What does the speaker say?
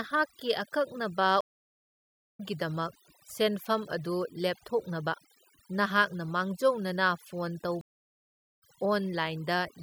ꯅꯍꯥꯛꯀꯤ ꯑꯀꯛꯅꯕ ꯑꯗꯨꯒꯤꯗꯃꯛ ꯁꯦꯟꯐꯝ ꯑꯗꯨ ꯂꯦꯞꯊꯣꯛꯅꯕ ꯅꯍꯥꯛꯅ ꯃꯥꯡꯖꯧꯅꯅ ꯐꯣꯟ ꯇꯧꯕ ꯑꯣꯟꯂꯥꯏꯟꯗ